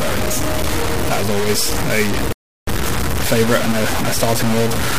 There it is. That is always a favourite and a, a starting world.